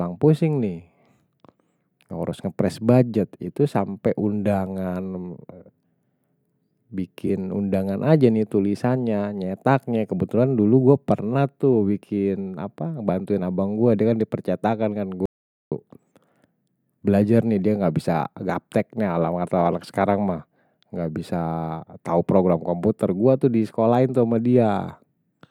yang pusing nih, harus ngepress budget, itu sampai undangan, bikin undangan aja nih tulisannya, nyetaknya. Kebetulan dulu gue pernah tuh bikin apa. ngebantuin abang gue, dia kan dipercatakan kan, gue belajar nih, dia nggak bisa gaptek nih, alhamdulillah sekarang mah. Nggak bisa tahu program komputer gue tuh di sekolahin tuh sama dia.